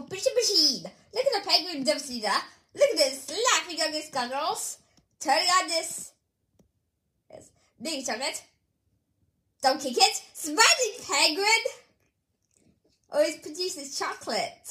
puppet machine. Look at the penguin that. Look at this, laughing on his goggles. Turning on this. Yes. Big chocolate. Don't kick it. Smiling penguin. Always produces chocolate.